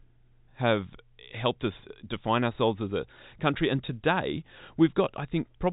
have helped us define ourselves as a country. And today, we've got, I think,